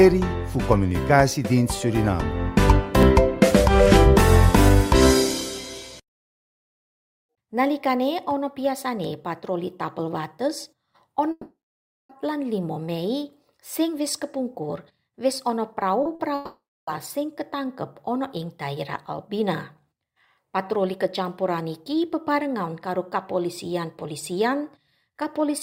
fu Communicatiedienst Suriname. Nalikane ono biasane patroli tapel wates, ono papat lan limo Mei, sing wis kepungkur, wis ono prau-prau 16 sing ketangkep ono ing daerah Albina. Patroli kecampuran iki bebarengan karo kapolisian-polisian Kapolisian